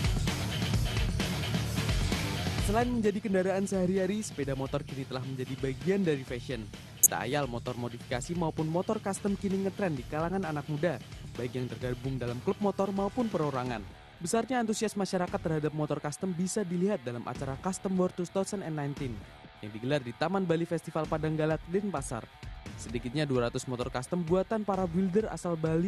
Selain menjadi kendaraan sehari-hari, sepeda motor kini telah menjadi bagian dari fashion. Tak ayal motor modifikasi maupun motor custom kini ngetren di kalangan anak muda, baik yang tergabung dalam klub motor maupun perorangan. Besarnya antusias masyarakat terhadap motor custom bisa dilihat dalam acara Custom World 2019 yang digelar di Taman Bali Festival Padang Denpasar. Sedikitnya 200 motor custom buatan para builder asal Bali